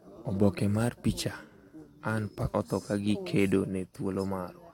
Oboke mar picha, Anne Pakoa otho kagikedo ne thuolo marwa.